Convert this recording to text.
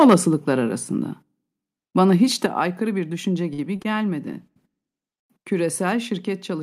olasılıklar arasında. Bana hiç de aykırı bir düşünce gibi gelmedi. Küresel şirket